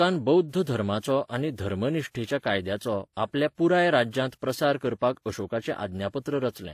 बौध्द धर्माचो आनी 'धर्मनिश्ठेच्या कायद्याचो' आपल्या पुराय राज्यांत प्रसार करपाक अशोकाचें आज्ञापत्र रचलें.